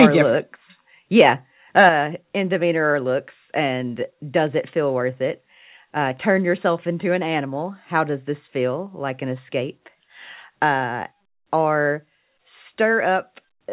or different. looks. Yeah. Uh, in demeanor or looks and does it feel worth it? Uh, turn yourself into an animal. How does this feel? Like an escape? Uh, or stir up